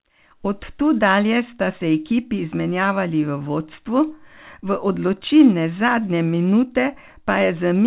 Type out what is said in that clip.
Od tu dalje sta se ekipi izmenjavali v vodstvu, v odločilne zadnje minute pa je z